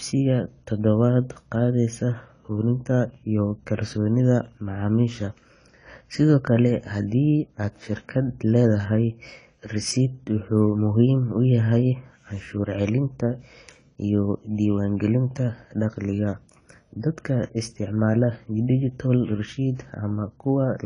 iibsiga todobaad ama bishii. Ganacsiyada waxay adeegsadaan receipts si ay ula socdaan xisaabaadkooda, taasoo kor u qaadaysa hufnaanta iyo kalsoonida macaamiisha. Sidoo kale, haddii aad shirkad leedahay, receipt wuxuu muhiim u yahay canshuur celinta iyo diiwaangelinta dakhliga. Dadka isticmaala digital receipts ama kuwa